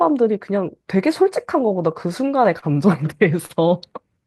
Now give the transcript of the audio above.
사람들이 그냥 되게 솔직한 거구나. 그 순간의 감정에 대해서.